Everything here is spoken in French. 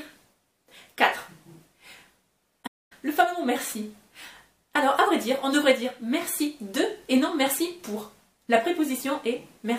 4. Le fameux mot merci. Alors, à vrai dire, on devrait dire merci de et non merci pour. La préposition est